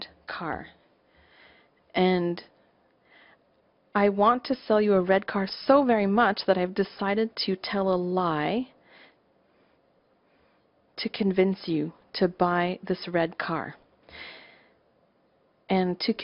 car. And I want to sell you a red car so very much that I've decided to tell a lie to convince you to buy this red car. And to